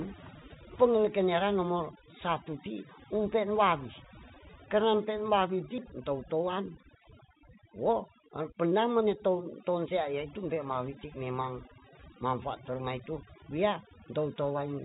pengelek kenya ra no mo satu ti umpen wabi keran pen wabi ti en tou tou an wo an penda mene to tonsea iyai tum pemawi ti memang manfaat terma itu wia in tou tou waing